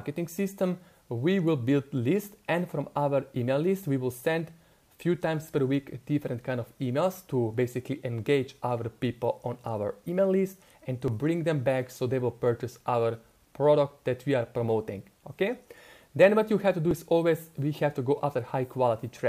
marketing system, we will build list and from our email list, we will send few times per week different kind of emails to basically engage our people on our email list and to bring them back so they will purchase our product that we are promoting. Okay. Then what you have to do is always, we have to go after high quality